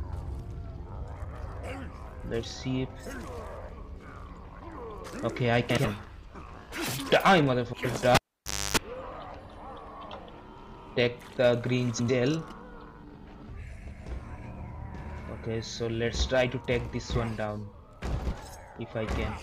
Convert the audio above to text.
Let's see if Okay, I can. Die, motherfucker, die. Take the green gel. Okay, so let's try to take this one down. If I can.